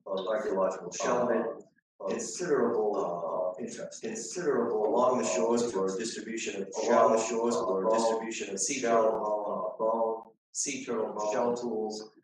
archaeological shell midden of uh, considerable uh, interest. Along the shores were a distribution of shell, uh, bone, sea turtle bone, shell tools